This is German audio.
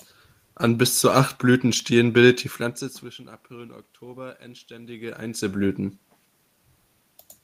An bis zu acht Blütenstielen bildet die Pflanze zwischen April und Oktober endständige Einzelblüten.